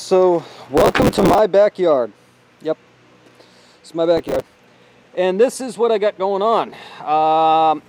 so welcome to my backyard. Yep, it's my backyard. And this is what I got going on. Um,